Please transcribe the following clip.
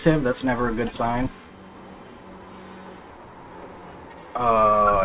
That's never a good sign. Oh,